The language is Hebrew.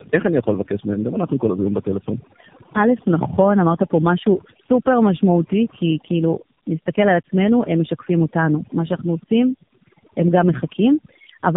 איך אני יכול לבקש מהם? גם אנחנו כל הזמן בטלפון. א', נכון, אמרת פה משהו סופר משמעותי, כי כאילו, נסתכל על עצמנו, הם משקפים אותנו. מה שאנחנו עושים, הם גם מחכים, אבל